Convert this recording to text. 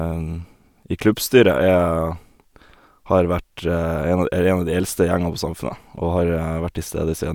i Klubbstyret er har vært en av de er en av de eldste gjengene på Samfundet, og har vært til stede siden